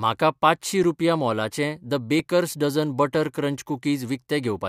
म्हाका पांचशीं रुपया मोलाचें the baker's dozen butter crunch cookies विकतें घेवपाचें